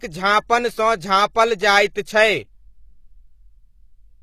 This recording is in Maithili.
झाँपनसँ झाँपल जाइत छै।